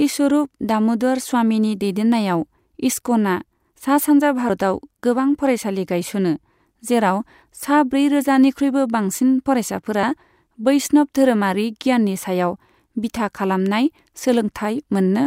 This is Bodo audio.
भक्तिस्वरूप दाम'दर स्वामीनि दैदेन्नायाव इस्क'ना सा सानजा भारतआव गोबां फरायसालि गायसनो, जेराव सा ब्रैरोजानिख्रुइबो बांसिन फरायसाफोरा बैष्णव धोरोमारि गियाननि सायाव बिथा खालामनाय सोलोंथाइ मोननो